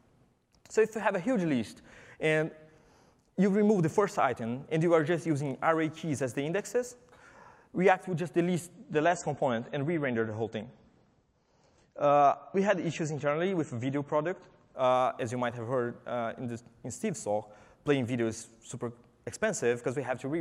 So if you have a huge list and you remove the first item and you are just using array keys as the indexes, React would just delete the last component and re-render the whole thing. Uh, we had issues internally with video product. Uh, as you might have heard uh, in, this, in, Steve's talk, playing video is super expensive because we have to